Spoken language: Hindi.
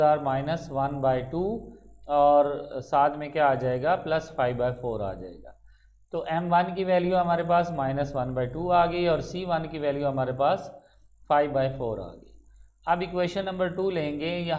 tsar minus one by two और साथ में क्या आ जाएगा प्लस फाइव बाई फोर आ जाएगा तो एम वन की वैल्यू हमारे पास माइनस वन बाई टू आ गई और सी वन की वैल्यू हमारे पास फाइव बाई फोर आ गई अब इक्वेशन नंबर टू लेंगे